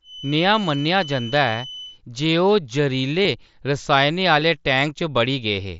नेहा मन्नेआ जंदा ऐ जे ओह्‌‌ जहरीले रसायनें आह्‌‌‌ले टैंक च बड़ी गे हे।